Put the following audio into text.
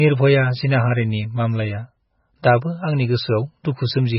निर्भया जिनाहारिनि मामलाया दाबो आंनि गोसोआव दुखु सोमजिहोयो।